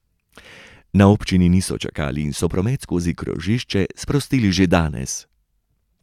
Na občini niso čakali in so promet skozi krožišče sprostili že danes.